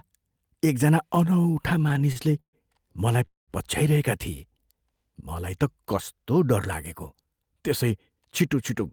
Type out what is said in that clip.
एकजना अनौठा मानिसले मलाई पछ्याइरहेका थिए। मलाई त कस्तो डर लागेको, त्यसै छिटोछिटो